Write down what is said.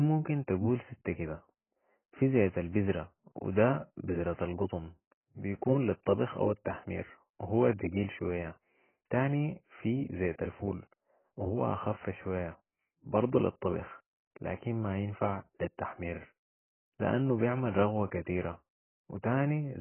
ممكن تقول سته كدة. في زيت البذرة و ده من بذرة القطن بيكون للطبيخ او التحمير و هو تقيل شوية، تاني في زيت الفول و هو اخف شوية برضو للطبخ لكن ما بينفع لالتحمير لانو بيعمل رغوة كتيرة و تاني